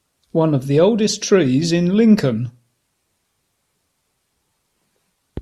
One of the oldest trees in Lincoln.